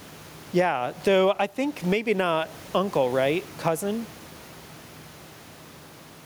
Yeah, though I think maybe not uncle, right? Cousin?